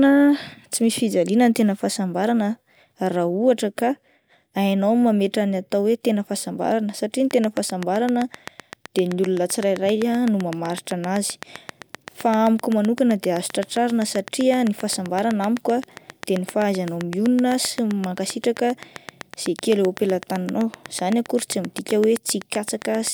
tsy misy fijaliana ny tena fahasambarana ah raha ohatra ka hainao ny mametra ny atao hoe tena fahasambarana satria ny tena fahasambarana dia ny olona tsirairay ah no mamaritra an'azy, fa amiko manokana dia azo tratrarina satria ny fahasambarana amiko ah de ny fahaizanao mihonona sy mankasitraka izay kely eo am-pelatananao ,izany akory tsy midika hoe tsy hikatsaka